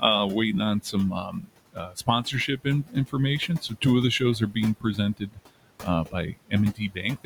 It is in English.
uh, waiting on some um, uh, sponsorship in- information. So, two of the shows are being presented uh, by M&T Bank